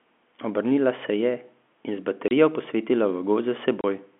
Obrnila se je in z baterijo posvetila v gozd za seboj.